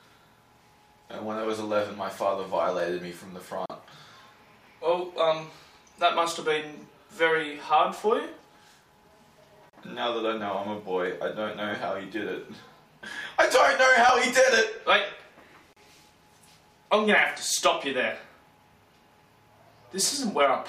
And when I was 11, my father violated me from the front. Well, um, that must have been very hard for you. Now that I know I'm a boy, I don't know how he did it. I don't know how he did it! Like, I'm gonna have to stop you there. This isn't where I